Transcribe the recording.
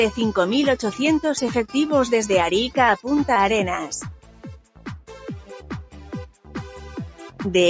de 5.800 efectivos desde Arica a Punta Arenas. De